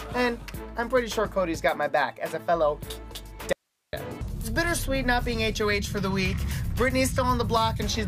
and I'm pretty sure Cody's got my back as a fellow It's bittersweet not being HOH for the week. Brittany's still on the block and she's